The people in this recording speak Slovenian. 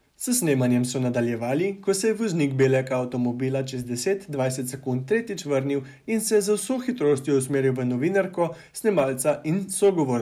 S snemanjem so nadaljevali, ko se je voznik belega avtomobila čez deset, dvajset sekund tretjič vrnil in se z vso hitrostjo usmeril v novinarko, snemalca in sogovornika.